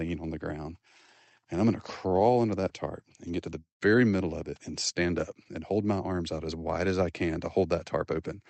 laying on the ground. And I'm going to crawl under that tarp and get to the very middle of it and stand up and hold my arms out as wide as I can to hold that tarp open.